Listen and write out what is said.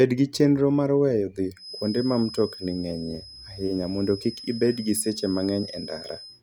Bed gi chenro mar weyo dhi kuonde ma mtokni ng'enyie ahinya mondo kik ibed gi seche mang'eny e ndara.